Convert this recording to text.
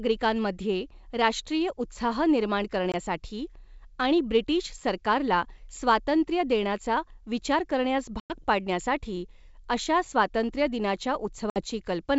नागरिकांमध्ये राष्ट्रीय उत्साह निर्माण करण्यासाठी आणि ब्रिटिश सरकारला स्वातंत्र्य देण्याचा विचार करण्यास भाग पाडण्यासाठी अशा स्वातंत्र्यदिनाच्या उत्सवाची कल्पना